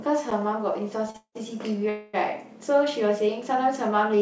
cause her mum got install C_C_T_V right so she was saying sometimes her mum